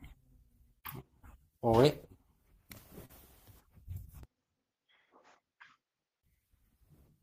oui.